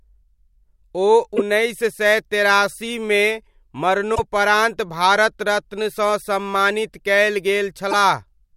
ओ उन्नैस सय तेरासीमे मरणोपरान्त भारतरत्नसँ सम्मानित कयल गेल छलाह।